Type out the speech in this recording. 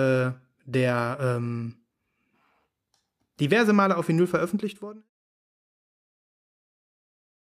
äh, der ähm, diverse Male auf Vinyl veröffentlicht worden ist. Ähm, nie so